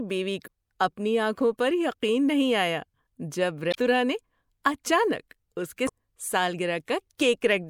بیوی اپنی آنکھوں پر یقین نہیں آیا جب ریستوراں نے اچانک اس کے سالگرہ کا کیک رکھ